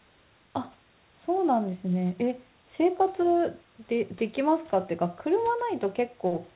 あ、そうなんですね。え、生活で、できますかっていうか、車ないと結構